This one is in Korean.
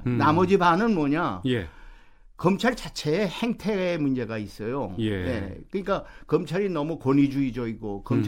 음. 나머지 반은 뭐냐? 예. 검찰 자체의 행태의 문제가 있어요. 예. 예. 그러니까 검찰이 너무 권위주의적이고 검찰이